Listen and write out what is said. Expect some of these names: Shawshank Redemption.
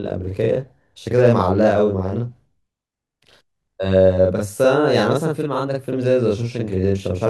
الأمريكية عشان كده هي معلقة قوي معانا أه بس أنا يعني مثلا فيلم عندك فيلم زي ذا شوشانك ريديمشن مش عارف